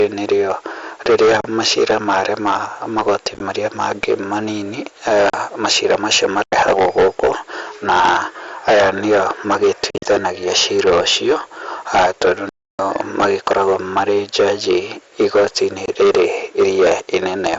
nĩrĩo rĩrĩa macira marema magoti marĩa mangĩ manini macira macio marehagwo gũkũ, na aya nĩo magĩtuithanagia cira ucio tondũ magĩkoragwo marĩ jaji igotinĩ rĩrĩ rĩrĩa ĩnene